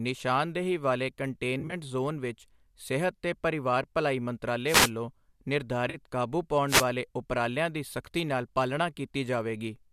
ਨਿਸ਼ਾਨਦੇਹੀ ਵਾਲੇ containment zone ਵਿੱਚ ਸਿਹਤ ਤੇ ਪਰਿਵਾਰ ਭਲਾਈ ਮੰਤਰਾਲੇ ਵੱਲੋਂ ਨਿਰਧਾਰਿਤ ਕਾਬੂ ਪਾਉਣ ਵਾਲੇ ਉਪਰਾਲਿਆਂ ਦੀ ਸਖ਼ਤੀ ਨਾਲ ਪਾਲਣਾ ਕੀਤੀ ਜਾਵੇਗੀ।